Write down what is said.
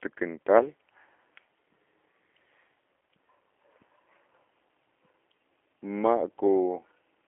utikintal, ma' ku